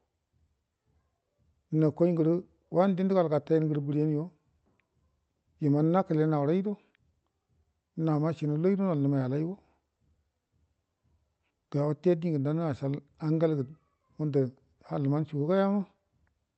nakoingərə wandində galgateyal bəriyanyo yeman nakəle naurai ga'do nama sinə loi gədo nol nəmaiyele ga wate dingə dan asal angal gə ləman suhəga yama